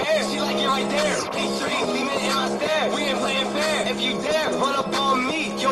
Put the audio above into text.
hair, she like it right there. These streets, demon in my stare, we ain't playing fair. If you dare, run up on me, your